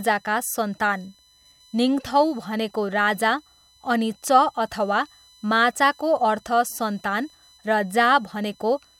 राजाका सन्तान, निङथौ भनेको राजा अनि च अथवा माचाको अर्थ सन्तान र जा भनेको